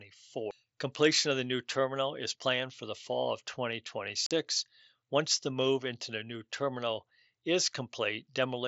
Completion of the new terminal is planned for the fall of 2026. Once the move into the new terminal is complete, demolition